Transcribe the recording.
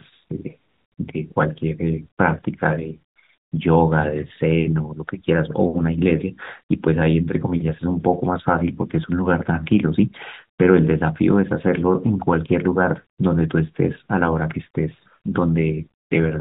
eh, de cualquier eh, práctica de yoga, de zen o lo que quieras, o una iglesia, y pues ahí, entre comillas, es un poco más fácil porque es un lugar tranquilo, ¿sí? Pero el desafío es hacerlo en cualquier lugar donde tú estés, a la hora que estés, donde de verdad